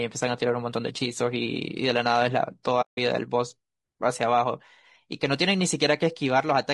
y empiezan a tirar un montón de hechizos y, y de la nada es la, toda vida del boss hacia abajo y que no tienen ni siquiera que esquivar los ataques